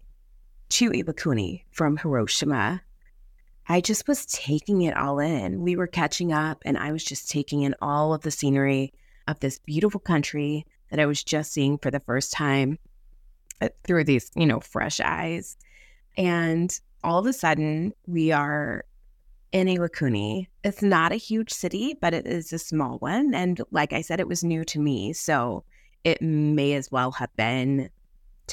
to Iwakuni from Hiroshima, I just was taking it all in. We were catching up, and I was just taking in all of the scenery of this beautiful country that I was just seeing for the first time uh, through these, you know, fresh eyes. And all of a sudden, we are in Iwakuni. It's not a huge city, but it is a small one. And like I said, it was new to me. So it may as well have been